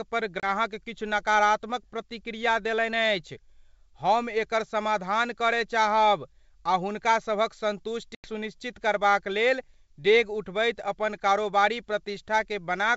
पर ग्राहक किछु नकारात्मक प्रतिक्रिया देलनि अछि। हम एकर समाधान करय चाहब आ हुनका सभक सन्तुष्टि सुनिश्चित करबाक लेल डेग उठबैत अपन कारोबारी प्रतिष्ठाकेँ बनाक